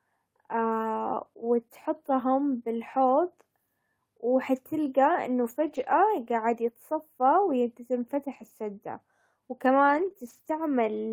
وتحطهم بالحوض وحتلقى انه فجأة قاعد يتصفى ويلتزم فتح السدة، وكمان تستعمل